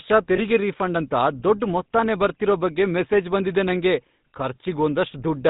ತೆರಿಗೆ ರೀಫಂಡ್ ಅಂತ ದೊಡ್ಡ್ ಮೊತ್ತನೇ ಬರ್ತಿರೋ ಬಗ್ಗೆ ಮೆಸೇಜ್ ಬಂದಿದೆ ನಂಗೆ.. ಖರ್ಚಿಗ್ ಒಂದಷ್ಟ್